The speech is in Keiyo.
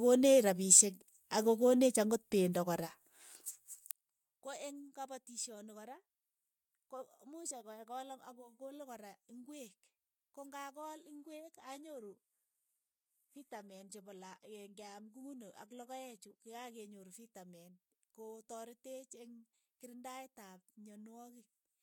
koneech rapishek ako konech ang'ot pendo kora, ko eng' kapatishoni kora ko muuch kekool ak ko kole kora ingweek ko ng'akool ingweek anyoru fitamin chepo la iin keaam ng'uni ak lokoeek chu keakenyoru fitamin ko tareteech eng' kirindaet ap myanwogiik